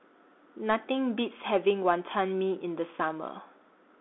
Nothing Beats having Wantan Mee in The Summer